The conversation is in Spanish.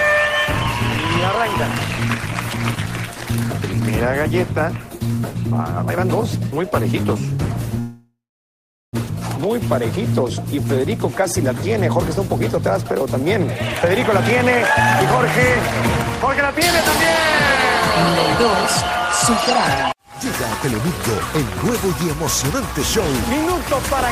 1. Y arranca. primera galleta. Ahí van dos, muy parejitos. Muy parejitos. Y Federico casi la tiene. Jorge está un poquito atrás, pero también. Federico la tiene. Y Jorge. Jorge la tiene también. Ley 2, Siga a Telemundo el nuevo y emocionante show. Minutos para